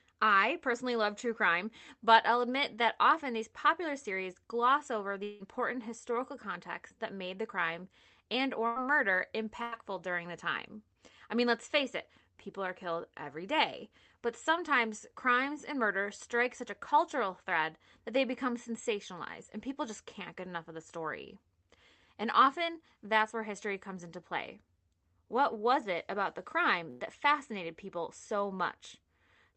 I personally love true crime, but I'll admit that often these popular series gloss over the important historical context that made the crime and or murder impactful during the time. I mean, let's face it, people are killed every day. But sometimes crimes and murder strike such a cultural thread that they become sensationalized, and people just can't get enough of the story. And often, that's where history comes into play. What was it about the crime that fascinated people so much?